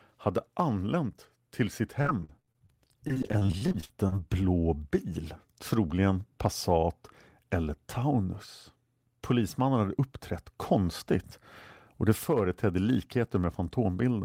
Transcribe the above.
hade anlänt till sitt hem i en liten blå bil, troligen Passat eller Taunus. Polismannen hade uppträtt konstigt och det företedde likheter med fantombilden.